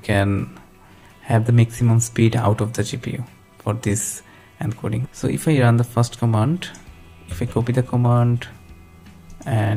can have the maximum speed out of the GPU for this encoding. So if I run the first command, if I copy the command and